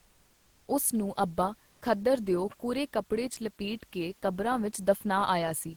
ਉਸਨੂੰ ਅੱਬਾ ਖੱਦਰ ਦਿਓ ਕੋਰੇ ਕੱਪੜੇ ਚ ਲਪੇਟ ਕੇ ਕਬਰਾਂ ਵਿੱਚ ਦਫ਼ਨਾ ਆਇਆ ਸੀ.